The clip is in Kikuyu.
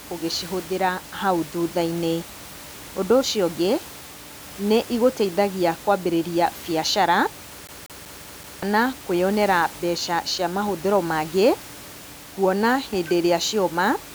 ũgĩcihũthĩra hau thũtha-inĩ. Ũndũ ũcio ũngĩ, ni iguteithagia kwambĩrĩria biacara, kana kũĩyonera mbeca cia mahũthĩro mangĩ, kũona hĩndĩ ĩrĩa cioma,